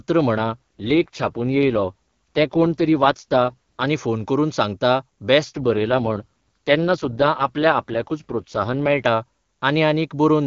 पत्र म्हणा लेख छापून येयलो ते कोण तरी वाचता आनी फोन करून सांगता बेस्ट बरयलां म्हण तेन्ना सुद्दां आपल्या आपल्याकूच प्रोत्साहन मेळटा आनी आनीक बरोवन